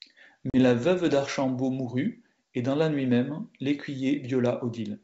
Mais la veuve d'Archambaud mourut et dans la nuit même, l'écuyer viola Odile.